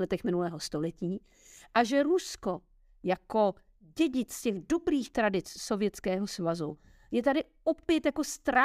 letech minulého století, a že Rusko jako dědic těch dobrých tradic Sovětského svazu je tady opět jako